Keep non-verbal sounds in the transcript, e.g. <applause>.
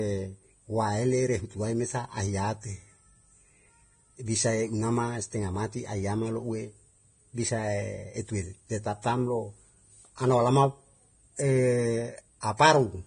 re waele re hutu wae mesa ahiate, bisae i nama stenga mati aiyama lo'ue bisae etue tetap tamlo anao lama <hesitation> aparu